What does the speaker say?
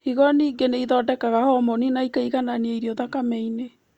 Higo ningĩ nĩithondekaga homoni na ikaiganania irio thakame-inĩ